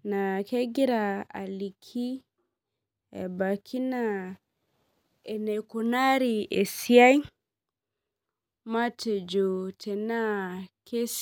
naa kegira aliki ebaki naa eneikunari esiai matejo tenaa